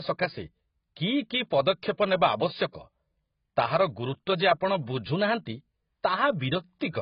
ସକାଶେ କି କି ପଦକ୍ଷେପ ନେବା ଆବଶ୍ୟକ, ତାହାର ଗୁରୁତ୍ୱ ଯେ ଆପଣ ବୁଝୁନାହାନ୍ତି, ତାହା ବିରକ୍ତିକର।